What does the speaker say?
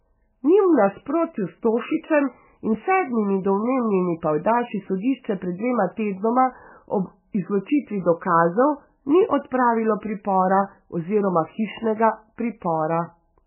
Njim v nasprotju s Tošićem in sedmimi domnevnimi pajdaši sodišče pred dvema tednoma ob izločitvi dokazov ni odpravilo pripora oziroma hišnega pripora.